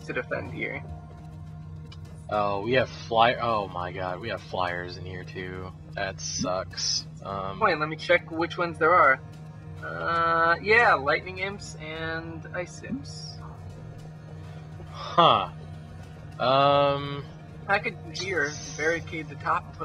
to defend here. Oh, we have fly. Oh my god, we have flyers in here too. That sucks. Um, Wait, let me check which ones there are. Uh, yeah, lightning imps and ice imps. Huh. Um. I could here barricade the top and put